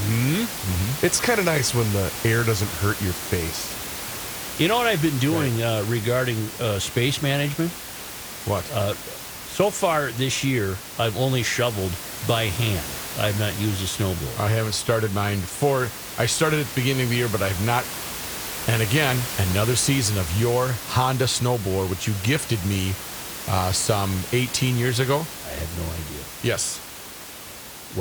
Hmm? Mm-hmm. It's kind of nice when the air doesn't hurt your face. You know what I've been doing right. uh, regarding uh, space management? What? Uh, so far this year, I've only shoveled by hand. I have not used a snowblower. I haven't started mine for. I started at the beginning of the year, but I have not. And again, another season of your Honda snowblower, which you gifted me uh, some 18 years ago. I have no idea. Yes.